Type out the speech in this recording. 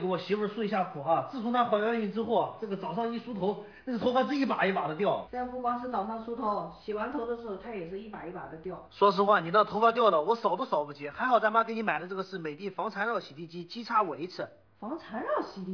给我媳妇儿诉一下苦哈，自从她怀完孕之后，这个早上一梳头，那个头发是一把一把的掉。咱不光是早上梳头，洗完头的时候，它也是一把一把的掉。说实话，你那头发掉的，我扫都扫不起，还好咱妈给你买的这个是美的防缠绕洗地机，机插我一次。防缠绕洗地